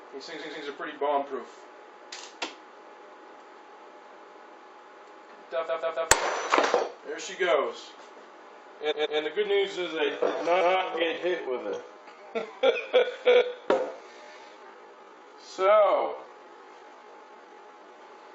These things are pretty bomb-proof. There she goes. And the good news is I did not get hit with it. So,